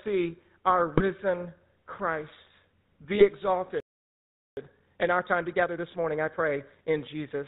see our risen Christ be exalted in our time together this morning. I pray in Jesus'